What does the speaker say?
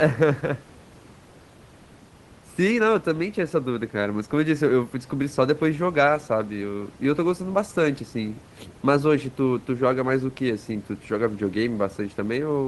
Sim, não, eu também tinha essa dúvida, cara. Mas como eu disse, eu, eu fui descobrir só depois de jogar, sabe? Eu- E eu, tô gostando bastante, assim. Mas hoje, tu, tu joga mais o quê, assim? Tu, tu joga videogame bastante também